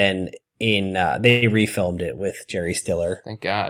then in uh, they refilmed it with Jerry Stiller. Thank God.